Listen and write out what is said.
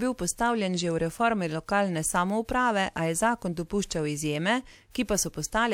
bil postavljen že v reformi lokalne samouprave, a je zakon dopuščal izjeme, ki pa so postale